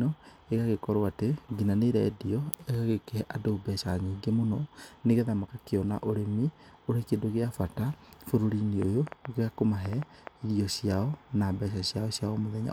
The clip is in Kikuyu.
ĩgagĩkorwo atĩ ngina nĩ ĩrendio, ĩgagĩkĩhe andũ mbeca nyingĩ mũno, nĩgetha magakĩona ũrĩmi ũrĩ kĩndũ gĩa bata bũrũrĩ-inĩ ũyũ, gĩa kũmahe irio ciao, na mbeca ciao cia o mũthenya